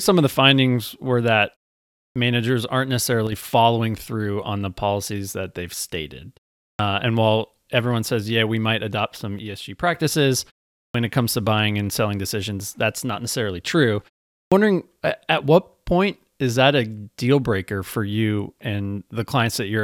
some of the findings were that managers aren't necessarily following through on the policies that they've stated. Uh, and while everyone says, yeah, we might adopt some ESG practices when it comes to buying and selling decisions, that's not necessarily true. wondering at what point is that a deal breaker for you and the clients that you're